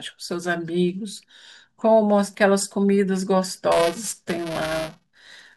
com seus amigos, como aquelas comidas gostosas que tem lá.